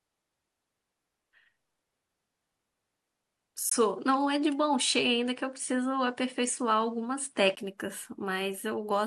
Sou. Não é de bom cheio ainda que eu preciso aperfeiçoar algumas técnicas, mas eu gosto